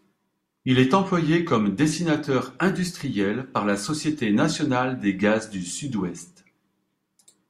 Il est employé comme dessinateur industriel par la Société nationale des gaz du Sud-Ouest.